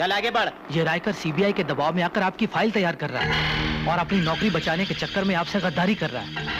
चल आगे बढ़ ये रायकर सीबीआई के दबाव में आकर आपकी फाइल तैयार कर रहा है और अपनी नौकरी बचाने के चक्कर में आपसे गद्दारी कर रहा